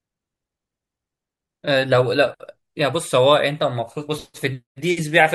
اه، لو لا يا بص هو انت المفروض بص في الدي اس بي على